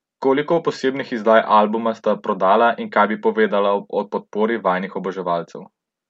Koliko posebnih izdaj albuma sta prodala in kaj bi povedala o podpori vajinih oboževalcev?